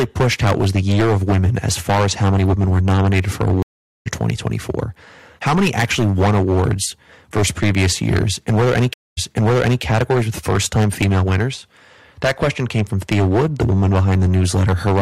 pushed how it was the year of women as far as how many women were nominated for awards 2024. How many actually won awards versus previous years? And were there any categories with first time female winners? That question came from Thea Wood, the woman behind the newsletter